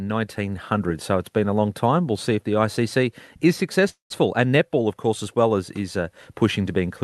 1900. So it's been a long time. We'll see if the ICC is successful. And netball, of course, as well, as is, uh, pushing to be included